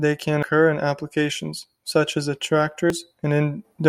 they can occur in applications, such as attractors in